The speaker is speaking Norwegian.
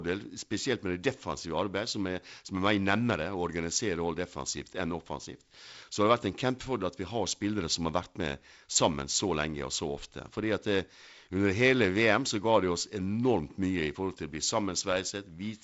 spesielt med det defensive arbeidet, som er, som er mye nemmere å organisere hold defensivt enn offensivt. Så det har vært en kjempefordel at vi har spillere som har vært med sammen så lenge og så ofte. Fordi at det, under hele VM så ga det oss enormt mye i forhold til å bli sammensveiset, vite,